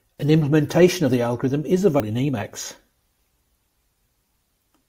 An implementation of the algorithm is available in Emacs.